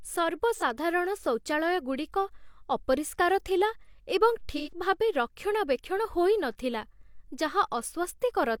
ସର୍ବସାଧାରଣ ଶୌଚାଳୟଗୁଡ଼ିକ ଅପରିଷ୍କାର ଥିଲା ଏବଂ ଠିକ୍ ଭାବେ ରକ୍ଷଣାବେକ୍ଷଣ ହୋଇନଥିଲା, ଯାହା ଅସ୍ଵସ୍ତିକର